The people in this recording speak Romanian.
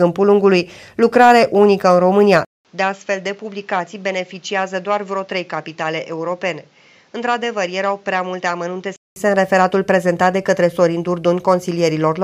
lungului, lucrare unică în România. De astfel de publicații beneficiază doar vreo trei capitale europene. Într-adevăr, erau prea multe amănunte scrise în referatul prezentat de către Sorin Durdun consilierilor